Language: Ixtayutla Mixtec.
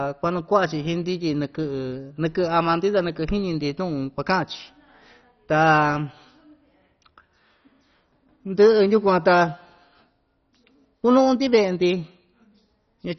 kuanaku'va‑chi chii‑ndi tyi nakɨ'ɨ nakɨ'ɨ ama‑ndi ta nakɨ'ɨ xiñi‑ndi tu'un kuaka'an‑chi ta ndɨ'ɨ ndyukuan ta kunu'un‑ndi ve'e‑ndi